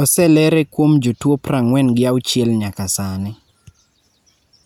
oselere kuom jotuo prang'wen gi auchiel nyaka sani